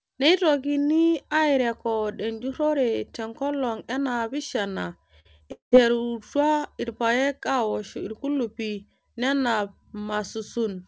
Neitokini aairrekod enjurrore tenkolong enaapishana eiterutwa irpaek aawosh irkulupi nenap mmasusun.